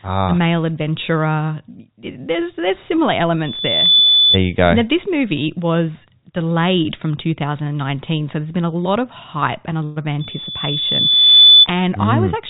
ah. a male adventurer. There's there's similar elements there. Yeah, there you go. Now this movie was delayed from 2019, so there's been a lot of hype and a lot of anticipation. And mm. I was mm. actually